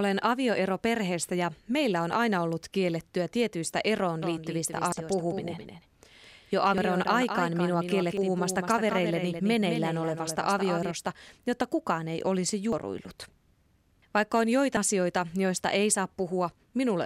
Olen perheestä ja meillä on aina ollut kiellettyä tietyistä eroon liittyvistä asioista puhuminen. Jo avioeron aikaan minua kiellettiin puhumasta kavereilleni meneillään olevasta avioerosta, jotta kukaan ei olisi juoruillut. Vaikka on joitain asioita, joista ei saa puhua, minulle